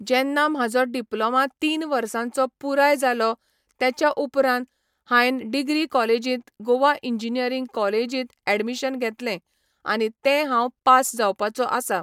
जेन्ना म्हाजो डिप्लोमा तीन वर्सांचो पुराय जालो तेच्या उपरान हायेंन डिग्री कॉलेजींत गोवा इंजिनीयरिंग कॉलेजींत ऍडमीशन घेतलें आनी तें हांव पास जावपाचो आसा